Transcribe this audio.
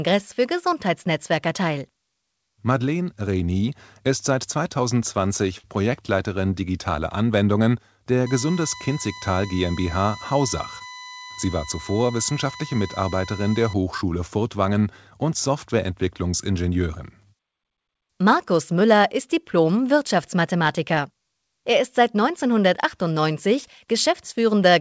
Kongress für Gesundheitsnetzwerker teil. Madeleine Reni ist seit 2020 Projektleiterin digitale Anwendungen der Gesundes Kinzigtal GmbH Hausach. Sie war zuvor wissenschaftliche Mitarbeiterin der Hochschule Furtwangen und Softwareentwicklungsingenieurin. Markus Müller ist Diplom-Wirtschaftsmathematiker. Er ist seit 1998 geschäftsführender